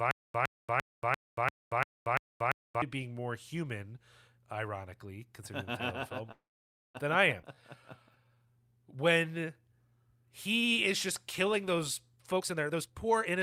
being more human ironically, considering the title of the film, than I am. When he is just killing those folks in there, those poor